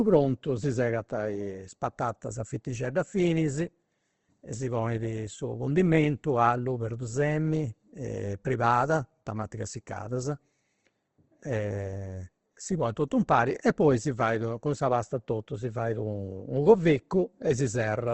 prontu si segant is patatas a fitixeddas finis e si ponit su condimentu, allu perdusemini, pribada, tamatigas siccadas, si ponit totu impari e poi si fait cun sa pasta a totu si fait u' covecu e si serrat